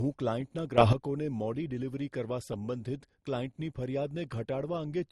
હું ક્લાયન્ટના ગ્રાહકોને મોડી ડિલિવરી કરવા સંબંધિત ક્લાયન્ટની ફરિયાદને ઘટાડવા અંગે